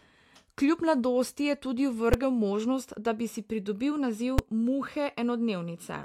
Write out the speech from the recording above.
Kljub mladosti je tudi ovrgel možnost, da bi si pridobil naziv muhe enodnevnice.